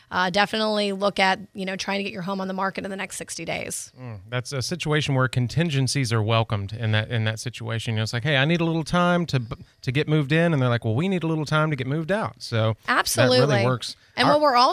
uh, definitely look at you know trying to get your home on the market in the next 60 days. Mm. That's a situation where contingencies are welcomed in that in that situation. You know, it's like, hey, I need a little time to to get moved in, and they're like, well, we need a little time to get moved out. So absolutely really works. And Our- what we're